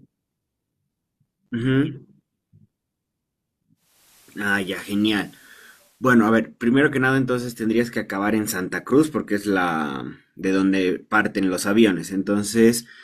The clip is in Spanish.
Ujú. Ah, ya, genial. Bueno, a ver, primero que nada, entonces tendrías que acabar en Santa Cruz porque es la de donde parten los aviones. Entonces,